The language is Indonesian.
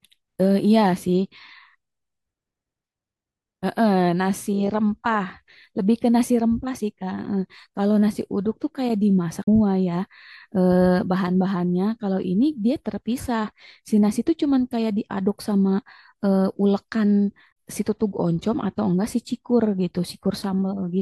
Eh, iya sih, Heeh, nasi rempah. Lebih ke nasi rempah sih, Kak. Eh, Kalau nasi uduk tuh kayak dimasak semua ya eh, bahan-bahannya. Kalau ini dia terpisah. Si nasi tuh cuman kayak diaduk sama eh, ulekan si tutug oncom atau enggak si cikur gitu, cikur sambal